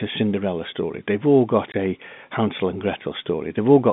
a Cinderella story. They've all got a Hansel and Gretel story. They've all got